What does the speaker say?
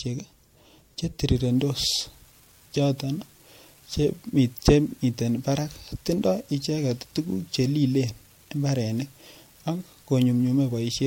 chetirirentos choton chemiten barak tindoi icheket tukuk chelilen imbarenik ak konyumnyume boishet